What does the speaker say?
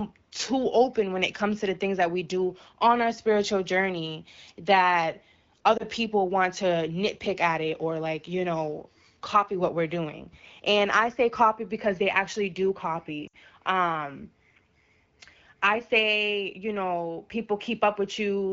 too open when it comes to the things that we do on our spiritual journey that other people want to nitpick at it or like you know copy what we're doing and i say copy because they actually do copy um I say, you know, people keep up with you